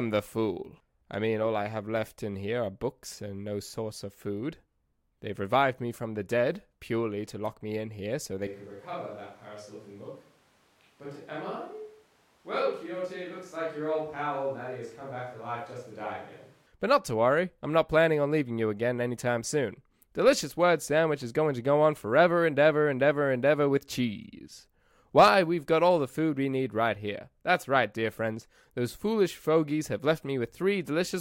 am the fool. I mean, all I have left in here are books and no source of food. They've revived me from the dead, purely to lock me in here so they could recover that Paris Hilton book. But am I? Well, Quixote, looks like your old pal Maddie has come back to life just to die again. But not to worry, I'm not planning on leaving you again any time soon. Delicious word sandwich is going to go on forever and ever and ever and ever with cheese. Why, we've got all the food we need right here. That's right, dear friends. Those foolish fogies have left me with three delicious